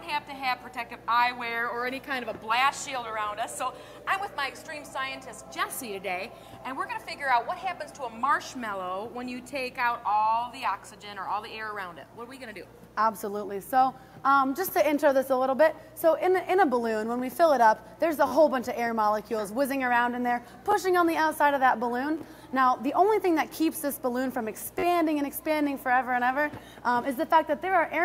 have to have protective eyewear or any kind of a blast shield around us. So I'm with my extreme scientist, Jesse, today, and we're going to figure out what happens to a marshmallow when you take out all the oxygen or all the air around it. What are we going to do? Absolutely. So um, just to intro this a little bit, so in, in a balloon, when we fill it up, there's a whole bunch of air molecules whizzing around in there, pushing on the outside of that balloon. Now, the only thing that keeps this balloon from expanding and expanding forever and ever um, is the fact that there are air